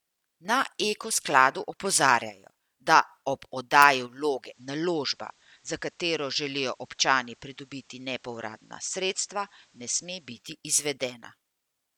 Na Eko skladu opozarjajo, da ob oddaji vloge naložba, za katero želijo občani pridobiti nepovratna sredstva, ne sme biti izvedena.